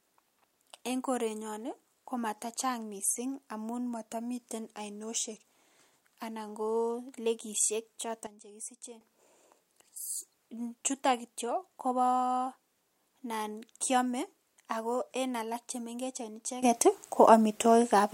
eng korenyon ii, ko matachang mising amun motomiten ainosiek anan ko lekisiek choton che kisichen, chutok kityo kobo nan kyome ako en alak che mengechen icheket ii, ko amitwogikab